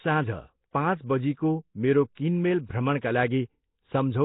साँझ बाँच बजीको मेरो किनमेल भ्रमणका लागि सम्झौटो